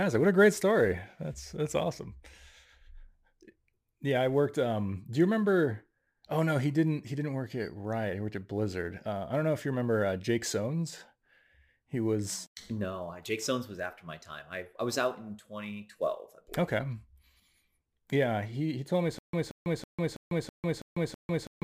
What a great story. That's that's awesome. Yeah, I worked um do you remember Oh no, he didn't he didn't work at Riot. He worked at Blizzard. Uh, I don't know if you remember uh, Jake Sones. He was No, Jake Sones was after my time. I I was out in 2012. Okay yeah, he, he told me something